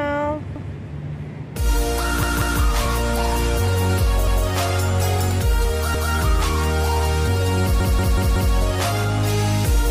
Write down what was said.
channel.